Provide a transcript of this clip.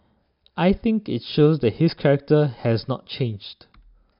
I think it shows that his character has not changed